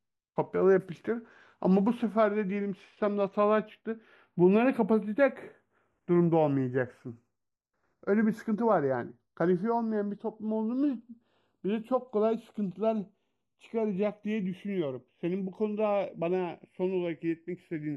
Kopyala yapıştır. Ama bu sefer de diyelim sistemde hatalar çıktı. Bunları kapatacak durumda olmayacaksın. Öyle bir sıkıntı var yani. Kalifiye olmayan bir toplum olduğumuz için bize çok kolay sıkıntılar çıkaracak diye düşünüyorum. Senin bu konuda bana son olarak iletmek istediğin